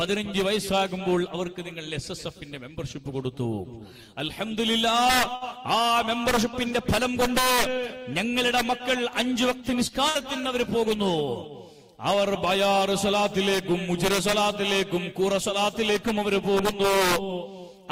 പതിനഞ്ച് വയസ്സാകുമ്പോൾ അവർക്ക് നിങ്ങൾ എസ് എസ് എഫിന്റെ മെമ്പർഷിപ്പ് കൊടുത്തു അൽഹമില്ല ആ മെമ്പർഷിപ്പിന്റെ ഫലം കൊണ്ട് ഞങ്ങളുടെ മക്കൾ അഞ്ചു വക്തി നിസ്കാരത്തിന് അവർ പോകുന്നു അവർ ബയാറ് സലാത്തിലേക്കും മുജിര സലാത്തിലേക്കും കൂറ സലാത്തിലേക്കും അവർ പോകുന്നു